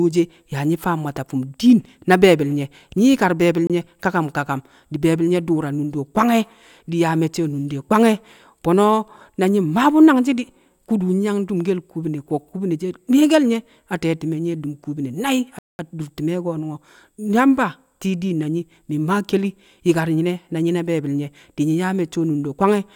diine yaa nyi̱ faa mwata fi̱m diin na be̱e̱bi̱l nye̱. Nyi̱ yi̱kar kakam kakam di̱ be̱e̱bi̱l nye̱ du̱u̱r a nunde kwange̱, fo̱no̱ na nyi̱ mmaa bu̱ nangshi̱ di̱ kudu nyi̱ yang dumkel kukune, ko̱ kukune she̱ we̱ li̱i̱ke̱l nye̱ a te̱ti̱me̱ ko̱ kubine we̱ li̱i̱ke̱l nye̱ nai̱ adur ti̱me̱ ko̱nu̱ngo̱, Yamba ti̱i̱ diin na nyi̱ mmaa keli na nyi̱ na be̱e̱bi̱l nye̱ nyi̱ yaa me̱cce̱ a nundo kwange̱